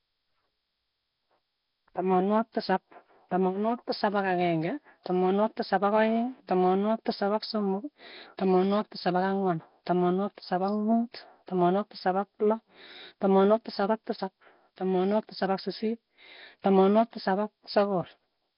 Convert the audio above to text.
tamanwogik tisap, tamanwogik tisap ak akeng'e, tamanwogik tisap ak aeng', tamanwogik tisap ak somok. tamanwogik tisap ak ang'wan, tamanwogik tisap ak muut, tamanwogik tisap ak loo, tamanwogik tisap ak tisap, tamanwogik tisap ak sisiit, tamanwogik tisap ak sogol,